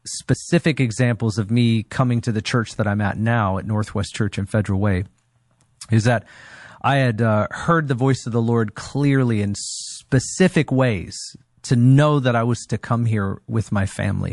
specific examples of me coming to the church that I'm at now at Northwest Church in Federal Way, is that I had uh, heard the voice of the Lord clearly in specific ways to know that I was to come here with my family.